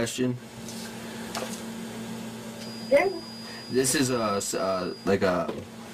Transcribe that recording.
question. Yeah. This is a uh, like a